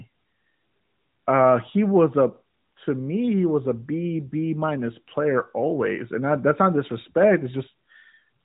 Uh, he was a to me he was a B B minus player always, and that, that's not disrespect. It's just